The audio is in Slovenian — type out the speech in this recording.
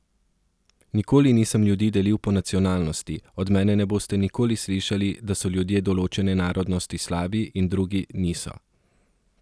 Nikoli nisem ljudi delil po nacionalnosti, od mene ne boste nikoli slišali, da so ljudje določene narodnosti slabi in drugi niso.